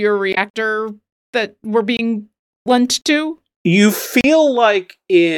reactor that we're being lent to? You feel like